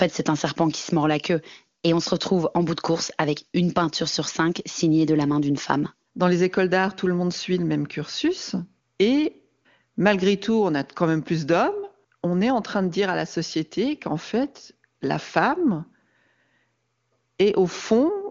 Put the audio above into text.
fait, c'est un serpent qui se mord la queue. Et on se retrouve en bout de course avec une peinture sur cinq signée de la main d'une femme. Dans les écoles d'art, tout le monde suit le même cursus. Et malgré tout, on a quand même plus d'hommes. On est en train de dire à la société qu'en fait, la femme, et au fond